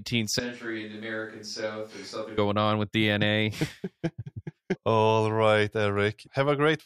19th century in the American South, there's something going on with DNA. All right, Eric. Have a great